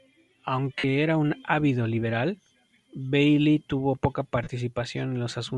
Aunque era un ávido liberal, Bailey tuvo poca participación en los asuntos